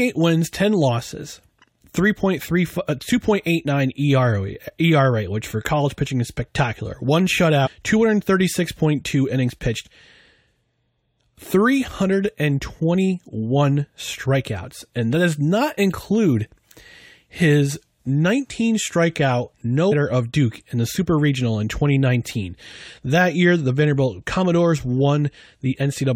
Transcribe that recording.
wins, 10 losses, 3.3 uh, 2.89 ERA ERA, which for college pitching is spectacular. One shutout, 236.2 innings pitched, 321 strikeouts. And that does not include his 19 strikeout no hitter of Duke in the Super Regional in 2019. That year, the Vanderbilt Commodores won the NCAA